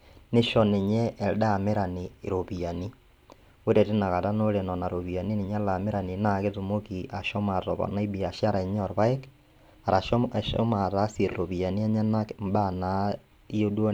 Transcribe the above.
nisho ninye elde amirani iropiani. Ore tina kata naa ore nena ropiani na ele amirani naa ketumoki ashomo atoponai biashara enye orpaek arashu ashomo atasie iropiani enyenak ibaa naaduo nayeu